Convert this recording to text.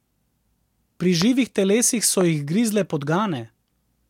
Pri živih telesih so jih grizle podgane...